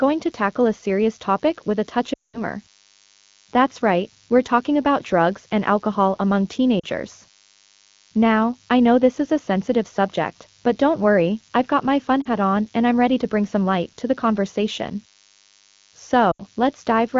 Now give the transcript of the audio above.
going to tackle a serious topic with a touch humor. That's right, we're talking about drugs and alcohol among teenagers. Now, I know this is a sensitive subject, but don't worry, I've got my fun hat on and I'm ready to bring some light to the conversation. So, let's dive